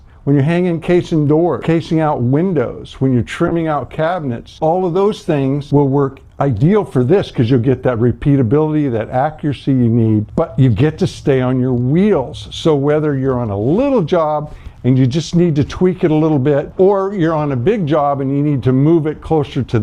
when you're hanging casing doors, casing out windows, when you're trimming out cabinets, all of those things will work ideal for this because you'll get that repeatability, that accuracy you need, but you get to stay on your wheels. So whether you're on a little job and you just need to tweak it a little bit. Or you're on a big job and you need to move it closer to